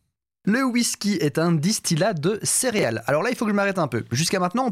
Le whisky est un distillat de céréales. Alors là, il faut que je m'arrête un peu. Jusqu'à maintenant, on